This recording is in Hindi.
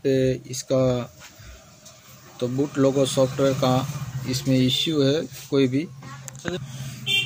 पे इसका तो बूट लोगो सॉफ्टवेयर का इसमें इश्यू है कोई भी